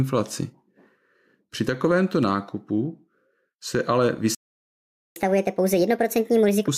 inflaci. Při takovémto nákupu se ale vystavujete pouze 1% riziku